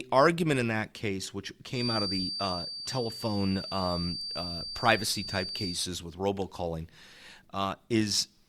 argument in that case, which came out of the uh, telephone um, uh, privacy type cases with robocalling, uh, is